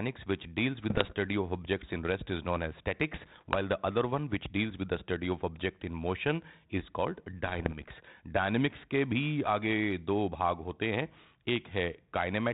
mechanics which deals with the study of objects in rest is known as statics while the other one which deals with the study of object in motion is called dynamics dynamics के भी आगे दो भाग होते हैं एक है kinematics